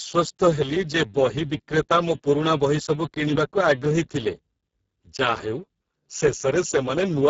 ଆଶ୍ୱସ୍ତ ହେଲି ଯେ ବହି ବିକ୍ରେତା ମୋ ପୁରୁଣା ବହିସବୁ କିଣିବାକୁ ଆଗ୍ରହୀ ଥିଲେ। ଯା'ହେଉ, ଶେଷରେ ସେମାନେ ନୂଆ